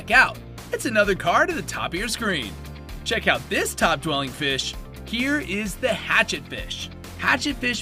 out. It's another card at the top of your screen. Check out this top-dwelling fish. Here is the hatchetfish. Hatchetfish